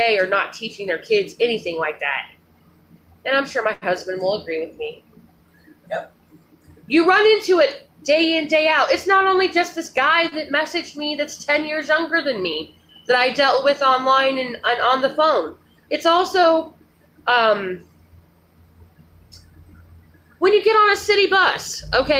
today are not teaching their kids anything like that. And I'm sure my husband will agree with me. Yep. You run into it day in, day out. It's not only just this guy that messaged me that's 10 years younger than me that I dealt with online and, and on the phone. It's also um, when you get on a city bus, okay,